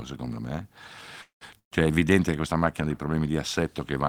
secondo me. Cioè è evidente che questa macchina ha dei problemi di assetto che